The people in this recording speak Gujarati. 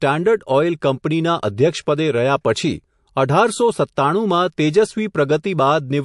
સ્ટાન્ડર્ડ ઓઈલ કંપનીના અધ્યક્ષપદે રહ્યા પછી, અઢારસો સત્તાણું માં તેજસ્વી પ્રગતિ બાદ